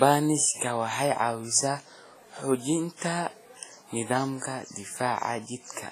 Isbaanishka waxay caawisaa xoojinta nidaamka difaaca jidhka.